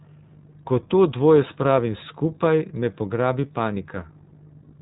Ko to dvoje spravim skupaj, me pograbi panika.